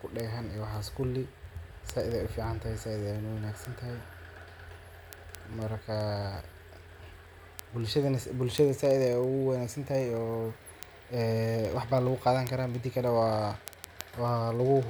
kudehan waxas kuli said ay uficanatahay said ay uwanagsantahay. Markaa bulshadha said ay uguwanagsnatahay ee waxba lagugadhani Kara midakale walugu